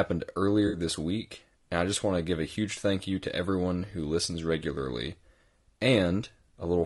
happened earlier this week, and I just want to give a huge thank you to everyone who listens regularly. And a little